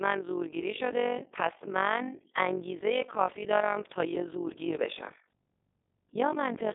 من زورگیری شده پس من انگیزه کافی دارم تا یه زورگیر بشم یا منطقی